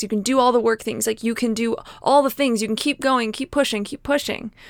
you can do all the work things, like you can do all the things, you can keep going, keep pushing, keep pushing,